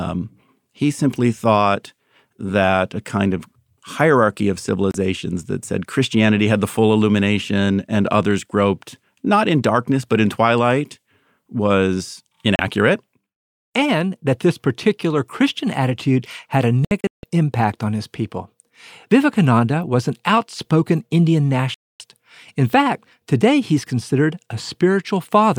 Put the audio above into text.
Um, he simply thought that a kind of hierarchy of civilizations that said Christianity had the full illumination and others groped, not in darkness, but in twilight, was inaccurate. And that this particular Christian attitude had a negative impact on his people. Vivekananda was an outspoken Indian nationalist. In fact, today he's considered a spiritual father